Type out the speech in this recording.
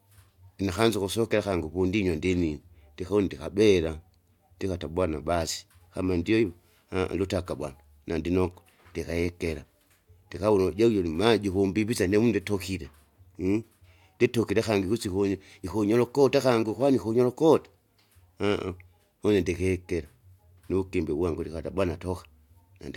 inakanza ukusokela akange ukundinywa ndinine ndikunde ndikabela, ndikata bwana basi kama ndio hivo ha lutaka bwana bwana nandinoko, ndikahekera ndikaona ujeujuli ma jikumbivisa namundi tokire nditokira akangi kusiku unye ikunyorokota kangi ukwani ikunyorokota une ndikikile, ugimbi vwangu ndikata bwana toka,